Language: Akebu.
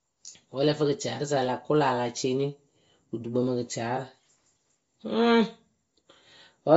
wǝ́ ǝ lǝ fɨ gɩciaarǝsa a la kʊla a la cɩɩnɩ wɨtukpǝ mɨ gɩcaarǝ, hɨɨɨɨŋ! wǝ́